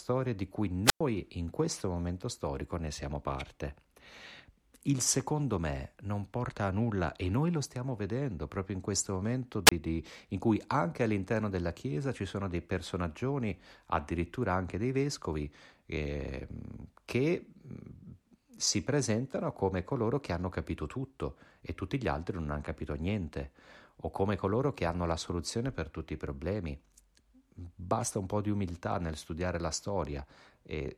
storia di cui noi in questo momento storico ne siamo parte il secondo me non porta a nulla e noi lo stiamo vedendo proprio in questo momento di, di, in cui anche all'interno della Chiesa ci sono dei personaggi, addirittura anche dei vescovi, eh, che mm, si presentano come coloro che hanno capito tutto e tutti gli altri non hanno capito niente, o come coloro che hanno la soluzione per tutti i problemi basta un po' di umiltà nel studiare la storia e